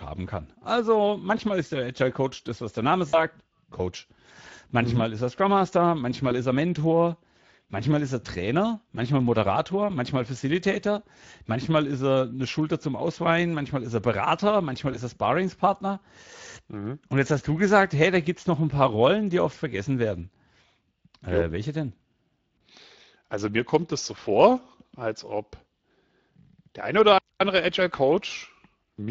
haben kann. Also manchmal ist der Agile Coach das, was der Name sagt, Coach. Manchmal mhm. ist er Scrum Master, manchmal ist er Mentor, manchmal ist er Trainer, manchmal Moderator, manchmal Facilitator, manchmal ist er eine Schulter zum Ausweihen, manchmal ist er Berater, manchmal ist er Sparringspartner. Mhm. Und jetzt hast du gesagt, hey, da gibt es noch ein paar Rollen, die oft vergessen werden. Äh, welche denn? Also mir kommt es so vor, als ob der eine oder andere Agile Coach,